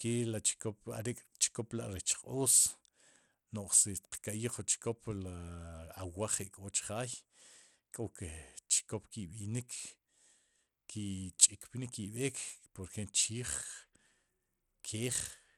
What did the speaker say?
are'chkop lá rech q'oos, nón si tiqka'yij jun chkop la awaj ri ik'o chjaay k'o ke chkop ki'b'inik, ki'ch'ikpnik ki'béek por ejempl chiij, keej,